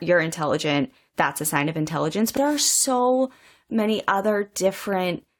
you're intelligent, that's a sign of intelligence. But there are so many other different